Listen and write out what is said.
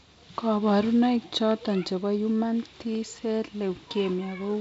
kabarunaik choton chebo human T cell leukemia ko